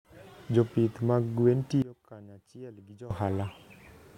Jopith mag gwen tiyo kanyachiel gi johala.